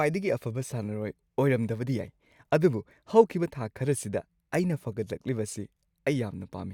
ꯈ꯭ꯋꯥꯏꯗꯒꯤ ꯑꯐꯕ ꯁꯥꯟꯅꯔꯣꯏ ꯑꯣꯏꯔꯝꯗꯕꯗꯤ ꯌꯥꯏ ꯑꯗꯨꯕꯨ ꯍꯧꯈꯤꯕ ꯊꯥ ꯈꯔꯁꯤꯗ ꯑꯩꯅ ꯐꯒꯠꯂꯛꯂꯤꯕꯁꯤ ꯑꯩ ꯌꯥꯝꯅ ꯄꯥꯝꯃꯤ